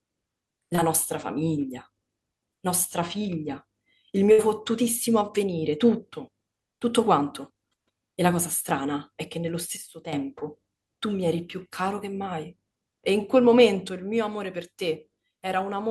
la nostra famiglia, nostra figlia, il mio fottutissimo avvenire, tutto, tutto quanto. E la cosa strana è che nello stesso tempo tu mi eri più caro che mai. E in quel momento il mio amore per te era un amore